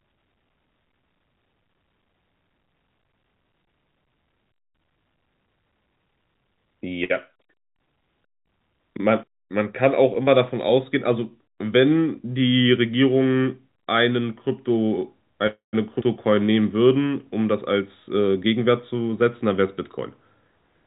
Ja. Man, man kann auch immer davon ausgehen, also wenn die Regierung einen Krypto, eine Kryptocoin nehmen würden, um das als äh, Gegenwert zu setzen, dann wäre es Bitcoin.